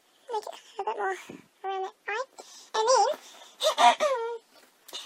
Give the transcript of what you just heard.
it a bit more